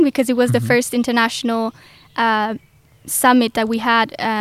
because it was mm -hmm. the mm-hmm. first international uh, summit that we had,